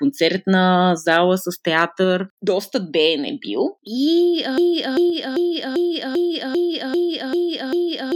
концертна зала с театър. Доста деен е бил. И а,